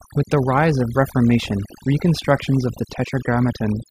With the rise of the Reformation, reconstructions of the Tetragrammaton